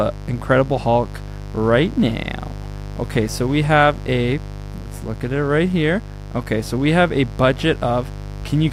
the Incredible Hulk right now. Okay, so we have a let's look at it right here. Okay, so we have a budget of can you